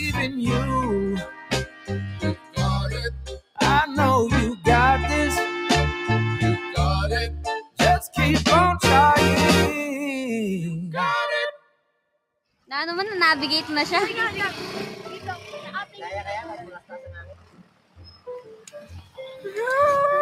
in you. You got it. I know you got this. You got it. Just keep on trying. You got it. Na naman na navigate na siya.